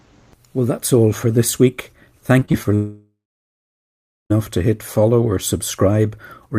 Well, that's all for this week. Thank you for enough to hit follow or subscribe or